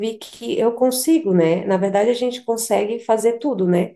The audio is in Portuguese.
vi que eu consigo, né? Na verdade, a gente consegue fazer tudo, né?